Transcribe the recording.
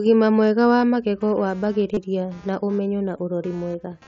Ũgima mwega wa magego wambagĩrĩria na ũmenyo na ũrori mwega